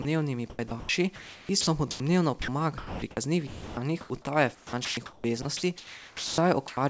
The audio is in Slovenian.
domnevnimi pajdaši, ki so mu domnevno pomagali pri kaznivih dejanjih utaje finančnih obveznosti, se zdaj ukvarja